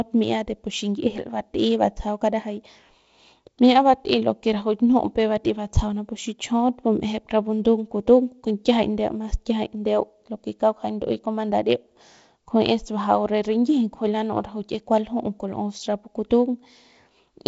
mi'ia de pu xinyijil bat'ey batsajau kara jay mi'ia bat'ey lo que rajuik nju'u peuk bat'ey batsajau napu xichajaut bum'ejep rapu ndung kutung que kiajay ndeu mas kiajay ndeu de lo que kauk jay nu'uey kuma ndariuk kujuy es bajau re rinyiji kujui lanu'u rajuik es kuas lju'u kul'us rapu kutung